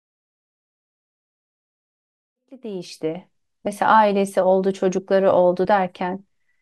E, e, herkesin yaşam şekli değişti. Mesela ailesi oldu, çocukları oldu derken